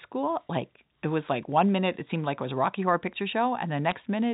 school, like it was like one minute it seemed like it was a Rocky Horror Picture Show, and the next minute